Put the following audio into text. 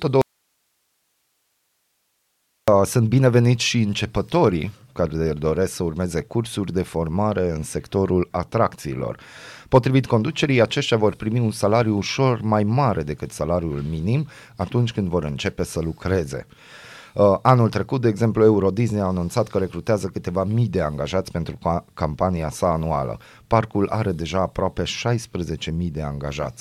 120 Uh, sunt bineveniți și începătorii care doresc să urmeze cursuri de formare în sectorul atracțiilor. Potrivit conducerii, aceștia vor primi un salariu ușor mai mare decât salariul minim atunci când vor începe să lucreze. Uh, anul trecut, de exemplu, Euro Disney a anunțat că recrutează câteva mii de angajați pentru campania sa anuală. Parcul are deja aproape 16.000 de angajați.